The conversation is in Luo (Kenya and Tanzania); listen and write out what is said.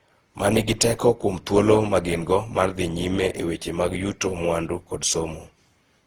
Ma nigi teko kuom thuolo ma gin-go mar dhi nyime e weche mag yuto mwandu kod somo.